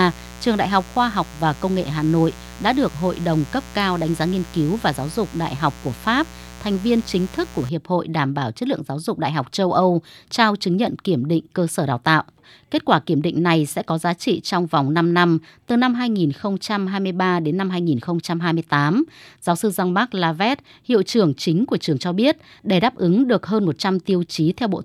Trường Đại học Khoa học và Công nghệ Hà Nội đã được Hội đồng cấp cao đánh giá nghiên cứu và giáo dục đại học của Pháp, thành viên chính thức của Hiệp hội Đảm bảo chất lượng giáo dục đại học châu Âu, trao chứng nhận kiểm định cơ sở đào tạo. Kết quả kiểm định này sẽ có giá trị trong vòng 5 năm, từ năm 2023 đến năm 2028. Giáo sư Giang Mark Lavet, hiệu trưởng chính của trường cho biết, để đáp ứng được hơn 100 tiêu chí theo bộ